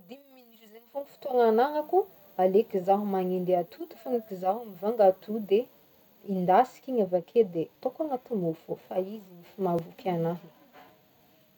dimy minitra zegny fôgny agnagnako, aleko za manendy atody fogny eky zaho, mivanga atody, indasiko igny avake de ataoko agnaty mofo fa izy i fô de mahavoky agnahy.